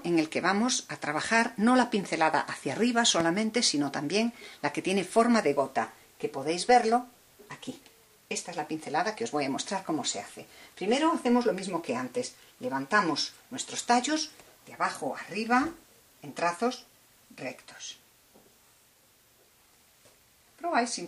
en el que vamos a trabajar no la pincelada hacia arriba solamente, sino también la que tiene forma de gota, que podéis verlo aquí. Esta es la pincelada que os voy a mostrar cómo se hace. Primero hacemos lo mismo que antes, levantamos nuestros tallos de abajo arriba en trazos rectos. Probáis